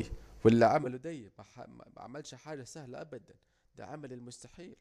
والي عمله ديه معملش حاجة سهلة ابدا ده عمل المستحيل